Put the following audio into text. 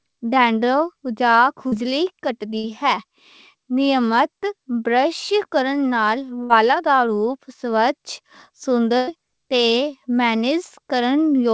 برش کرن نال والاں دا روپ سوہنر تے منیج کرن